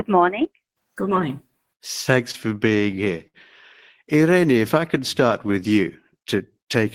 morning. Good morning. Thanks for being here. Irene, if I could start with you to take